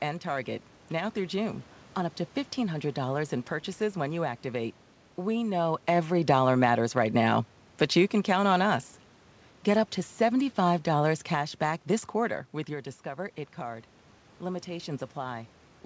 and Target, now through June, on up to $1,500 in purchases when you activate. We know every dollar matters right now, but you can count on us. Get up to $75 cash back this quarter with your Discover IT card. Limitations apply.